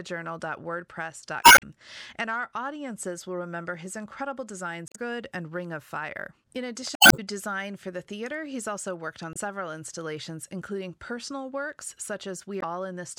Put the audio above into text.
gevajournal.wordpress.com, and our audiences will remember his incredible designs Thurgood and Ring of Fire. In addition design for the theater, he's also worked on several installations, including personal works such as We All in This